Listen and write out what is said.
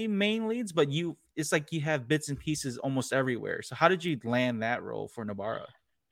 main leads, but you it's like you have bits and pieces almost everywhere. So how did you land that role for Nobara?